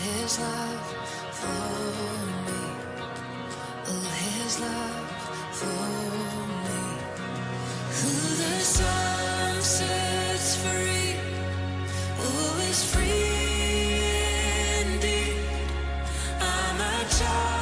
his love.